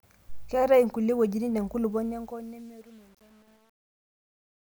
keetai inkulie wejitin tenkulupuoni enkop nemetum enchan nemeunoe